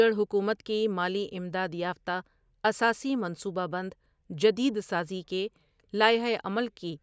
گڑھ حکومت کی مالی امداد یافتہ اساسی منصوبہ بند جدید سازی کے لائحہ عمل کی